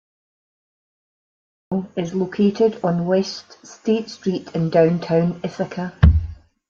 is located on West State Street in downtown Ithaca.